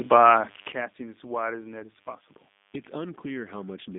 by casting as wide as net as possible. It's unclear how much